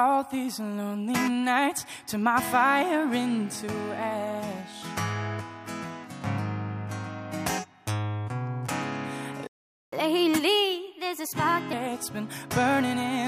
All these lonely nights turn my fire into ash. Lately, there's a spark that's been burning in